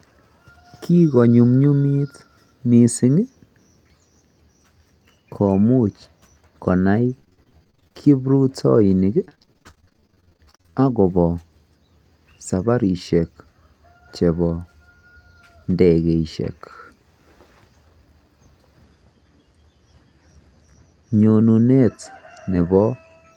Kikonyunyumiit missing ii komuchei konai kiprutainik agobo saparisheek chebo ndegeisiek nyonuneet nebo